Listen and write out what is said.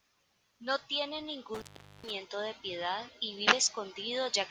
No tiene ningún sentimiento de piedad y vive escondido ya